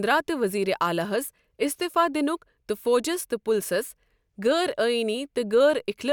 اندرا تہٕ وزیر اعلی ہس استفاء دنُک تہٕ فوجس تہٕ پُلسس غأر أئینی تہٕ غأر